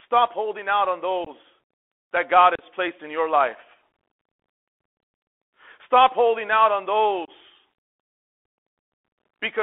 stop holding out on those that God has placed in your life. Stop holding out on those because